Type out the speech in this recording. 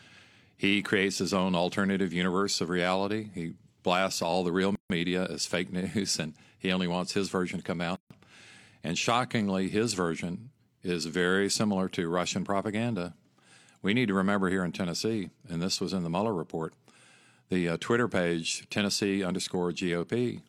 He creates his own alternative universe of reality. He blasts all the real media as fake news, and he only wants his version to come out. And shockingly, his version is very similar to Russian propaganda. We need to remember here in Tennessee, and this was in the Mueller report, the uh, Twitter page, Tennessee underscore GOP,